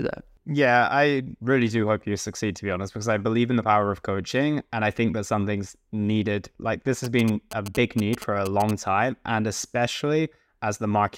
that. Yeah, I really do hope you succeed, to be honest, because I believe in the power of coaching. And I think that something's needed. Like, this has been a big need for a long time. And especially as the market